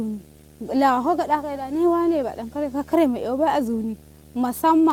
azuni lawaka gadakaye da niwane ma dankare ka kare ma yawabai azuni musamman